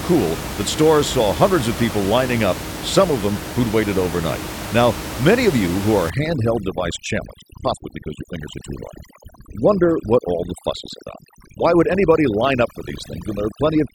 cool that stores saw hundreds of people lining up, some of them who'd waited overnight. Now, many of you who are handheld device challenged, possibly because your fingers are too large, wonder what all the fuss is about. Why would anybody line up for these things when there are plenty of